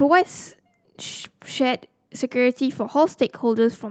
provides shared security for stakeholders from